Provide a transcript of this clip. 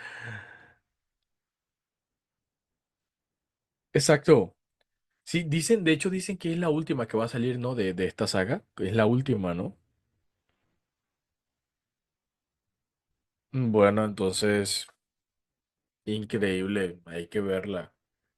Exacto. Sí, dicen, de hecho, dicen que es la última que va a salir, ¿no? De, de esta saga, que es la última, ¿no? Bueno, entonces, increíble, hay que verla.